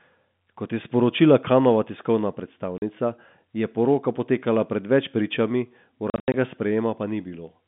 Kot je sporočila Kanova tiskovna predstavnica, je poroka potekala pred več pričami, uradnega sprejema pa ni bilo.